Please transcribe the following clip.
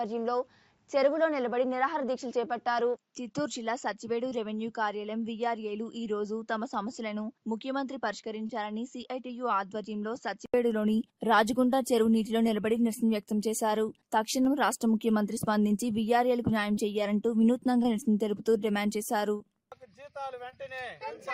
ఆధ్వర్యంలో చెరువులో నిలబడి నిరాహార దీక్షలు చేపట్టారు చిత్తూరు జిల్లా సచివేడు రెవెన్యూ కార్యాలయం విఆర్ఏలు ఈ రోజు తమ సమస్యలను ముఖ్యమంత్రి పరిష్కరించాలని సిఐటియు ఆధ్వర్యంలో సచివేడులోని రాజగుండ చెరువు నీటిలో నిలబడి నిరసన వ్యక్తం చేశారు తక్షణం రాష్ట్ర ముఖ్యమంత్రి స్పందించి విఆర్ఏలకు న్యాయం చేయాలంటూ వినూత్నంగా నిరసన తెలుపుతూ డిమాండ్ చేశారు జీతాలు వెంటనే